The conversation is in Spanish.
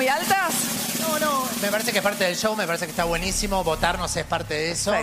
altas? No, no. Me parece que es parte del show, me parece que está buenísimo. Votarnos es parte de eso.